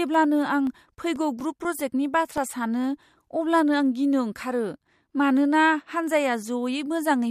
जेब्लानो आं फैगौ ग्रुप प्रजेक्टनि बाथ्रा सानो अब्लानो आं गिनो ओंखारो मानोना हान्जाया ज'यै मोजाङै